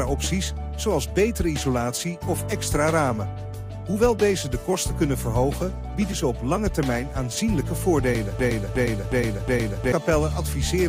opties, zoals betere isolatie of extra ramen. Hoewel deze de kosten kunnen verhogen, bieden ze op lange termijn aanzienlijke voordelen. Dakkapellen adviseren